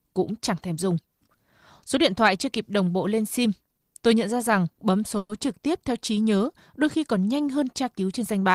cũng chẳng thèm dùng. Số điện thoại chưa kịp đồng bộ lên SIM. Tôi nhận ra rằng bấm số trực tiếp theo trí nhớ đôi khi còn nhanh hơn tra cứu trên danh bạ.